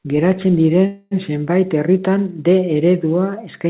Geratzen diren zenbait herritan D eredua